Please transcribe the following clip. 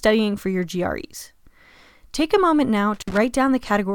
studying for your GREs. Take a moment now to write down the categories